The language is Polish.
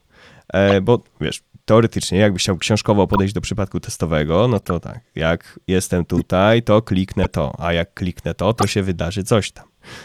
e, bo wiesz, teoretycznie, jakbyś chciał książkowo podejść do przypadku testowego, no to tak, jak jestem tutaj, to kliknę to, a jak kliknę to, to się wydarzy coś tam.